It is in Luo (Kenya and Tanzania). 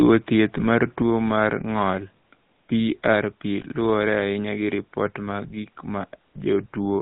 thieth mar tuo mar ng’ol (PRP) luwore ahinya gi ripot mag gik ma jotuwo